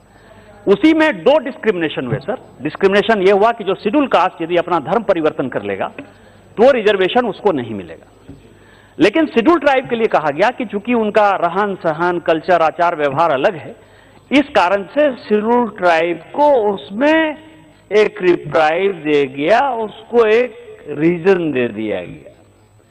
उसी में दो डिस्क्रिमिनेशन हुए सर डिस्क्रिमिनेशन ये हुआ कि जो शेड्यूल कास्ट यदि अपना धर्म परिवर्तन कर लेगा तो रिजर्वेशन उसको नहीं मिलेगा लेकिन शेड्यूल ट्राइब के लिए कहा गया कि चूंकि उनका रहन सहन कल्चर आचार व्यवहार अलग है इस कारण से शेड्यूल ट्राइब को उसमें एक रिप्राइव दे गया उसको एक रीजन दे दिया गया